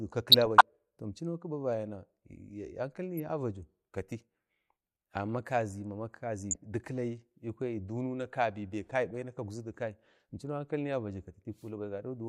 ka kilabai toh imchinau kiba vaya be ankalini avajadu kati ama mama kazi-kazi dikalayi bina iduna bai kaibai kaukzudu mama kai imchinau ankalini avaju kati kulibai gado